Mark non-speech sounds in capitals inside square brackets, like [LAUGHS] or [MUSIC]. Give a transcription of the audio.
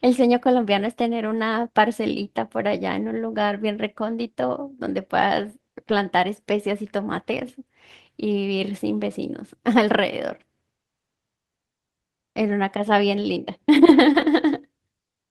El sueño colombiano es tener una parcelita por allá en un lugar bien recóndito donde puedas plantar especias y tomates y vivir sin vecinos [LAUGHS] alrededor, en una casa bien linda. [LAUGHS]